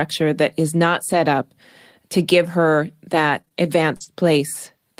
structure that is not set up to give her that advanced place,